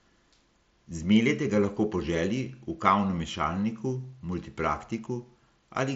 Zmeljete ga lahko po želji, v kavnem mešalniku, multipraktiku ali